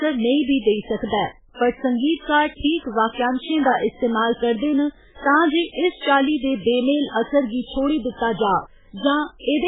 असर नेईं बी देई सकदा ऐ, पर संगीतकार ठीक वाक्यांशें दा इस्तेमाल करदे न तां जे इस चाल्ली दे बेमेल असर गी छोड़ी दित्ता जाऽ जां एह्दे